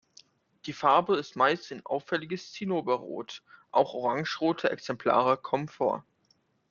Die Farbe ist meist ein auffälliges Zinnoberrot, auch orangerote Exemplare kommen vor.